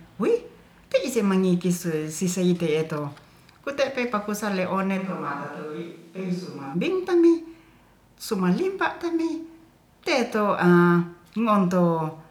wih te ise mangikis se sise i te to kutepe pakusan one to matatu tuwi peiso mambintang i sumalimpa tindi teto a monto